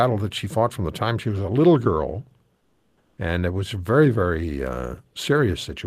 battle that she fought from the time she was a little girl. And it was a very, very uh, serious